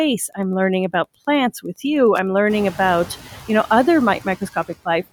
I'm learning about plants with you. I'm learning about, you know, other mi- microscopic life.